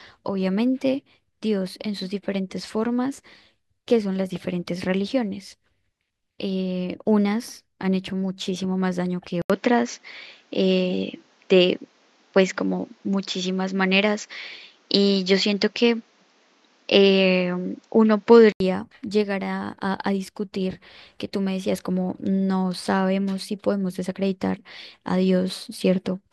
Obviamente, Dios en sus diferentes formas que son las diferentes religiones. Eh, unas han hecho muchísimo más daño que otras, eh, de pues como muchísimas maneras. Y yo siento que eh, uno podría llegar a, a- a discutir, que tú me decías como no sabemos si podemos desacreditar a Dios, ¿cierto?